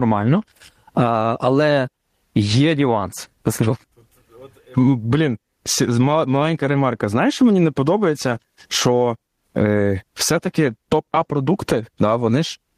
нормально. А, Але є нюанс. скажу. Блін, маленька ремарка. Знаєш, що мені не подобається, що е, все-таки топ-а продукти, да, вони ж,